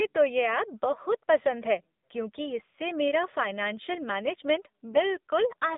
तो इस ऐप बहुत पसंद है, क्योंकि इससे मेरा फाइनेंशियल मैनेजमेंट बिलकुल